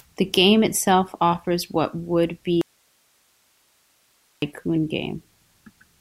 The game itself offers what would be tycoon game.